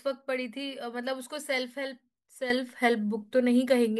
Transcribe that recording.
वक्त पढ़ी थी अ, मतलब उसको self help self help book तो नहीं कहेंगे